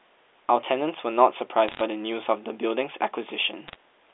our tenants were not surprised by the news of the building's acquisition